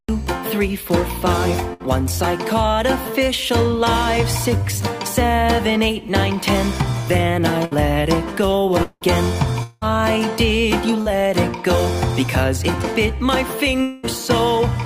three, four, five. Once I caught a fish alive. Six, seven, eight, nine, ten. Then I let it go again. Why did you let it go? Because it bit my finger so.